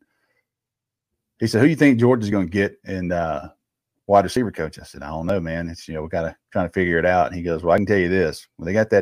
he said, "Who do you think George is going to get in uh, wide receiver coach?" I said, "I don't know, man. It's you know we got to trying to figure it out." And he goes, "Well, I can tell you this: when they got that